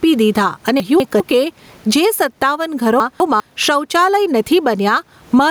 આપી દીધા અને કહ્યું કે, જે સત્તાવન ઘરોમાં શૌચાલય નથી બન્યા,